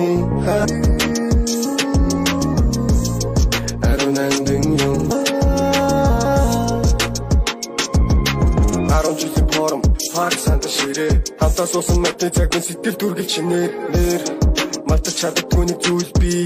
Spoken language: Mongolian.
харин арунаандын юм арон жил пором факсан ширээ хамтаас уусан мэт цаг мөн сэтгэл дүргэл чинээр нэр чаддгүй нэг зүйл би